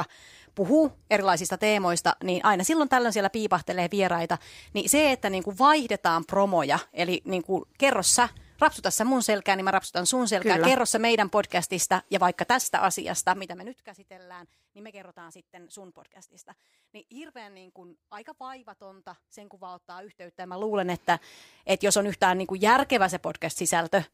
puhuu erilaisista teemoista, niin aina silloin tällöin siellä piipahtelee vieraita, niin se, että niin kuin vaihdetaan promoja, eli niin kuin kerro sä, rapsuta sä mun selkää, niin mä rapsutan sun selkää. Kyllä. Kerro sä meidän podcastista ja vaikka tästä asiasta, mitä me nyt käsitellään, niin me kerrotaan sitten sun podcastista. Niin hirveän niin kuin, aika vaivatonta sen, kun vaan ottaa yhteyttä. Ja mä luulen, että, että jos on yhtään niin kuin järkevä se podcast-sisältö,